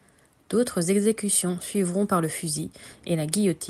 D'autres exécutions suivront par le fusil et la guillotine